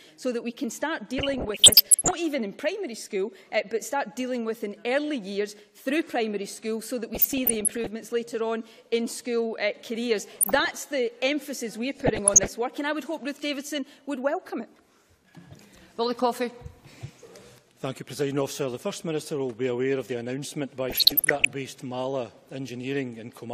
so that we can start dealing with this, not even in primary school, uh, but start dealing with in early years through primary school, so that we see the improvements later on in school uh, careers. That's the emphasis we're putting on this work, and I would hope Ruth Davidson would welcome it. Willie Coffey. Thank you, President Officer. The First Minister will be aware of the announcement by Stuttgart-based Mala Engineering in